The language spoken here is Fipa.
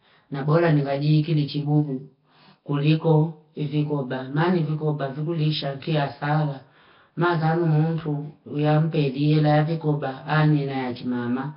nabora ningalichi ni chigundi kulikuko vikoba mani vikooba vikulisha tia asala mazalo mutu yampelie ela ya vikoba animajimama